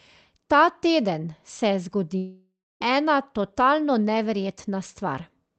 Ta teden se je zgodila ena totalno neverjetna stvar.